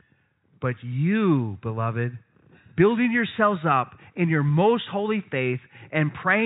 But you, beloved, building yourselves up in your most holy faith and praying